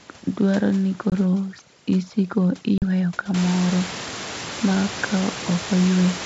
koro isiko iyuayo kamoro ma ka okoyue